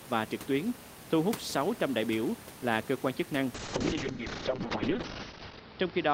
và trực tuyến, thu hút 600 đại biểu là cơ quan chức năng cũng như doanh nghiệp trong và ngoài nước. Trong khi